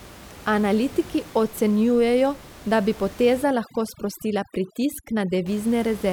Analitiki ocenjujejo, da bi poteza lahko sprostila pritisk na devizne